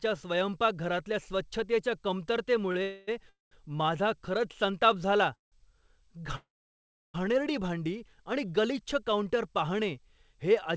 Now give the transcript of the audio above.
स्वयंपाकघरातल्या स्वच्छतेच्या कमतरतेमुळे माझा खरंच संताप झाला. घाणेरडी भांडी आणि गलिच्छ काउंटर पाहणे हे